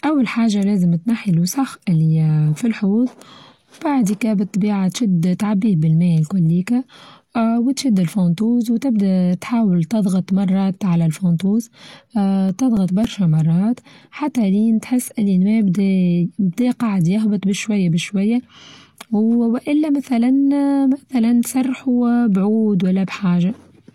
أول حاچة لازم تنحي الوسخ اللى في الحوض، وبعديكا بالطبيعة تشد تعبيه بالمية كليكا اه وتشد الفنتوز وتبدأ تحاول تضغط مرات على الفنتور. اه تضغط برشا مرات حتى لين تحس أن ما بدا يقع يهبط شوية بشوية والا مثلا مثلا تسرحه و بعود ولا بحاچة.